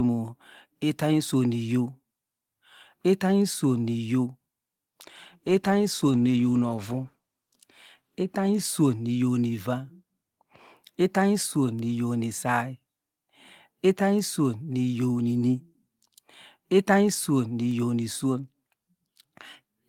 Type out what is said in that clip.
mu itany iswon nu iyow itany iswon nu iyow itany iswon nu egbein novu itany iswon nu iyow nu iva itany iswon nu iyow nu isay itany iswon nu iyow nu ini itany iswon nu iyow nu iswon